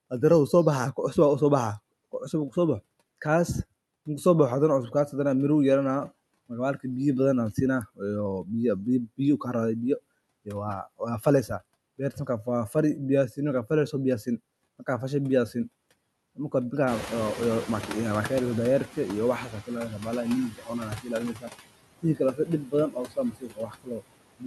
hadan waa so baxa ku cusuban aa sobaha marku so baxo kas hadan miru yelaana biyo badan wala siina biyo karawa biyo wad fali biya siini wada fali marka fasho waxa ka ilaalini dayerka iyo waxas aan ka ilaalineysa baxalaha Indizi ka cunan sidha kale asigo dib badan wax dex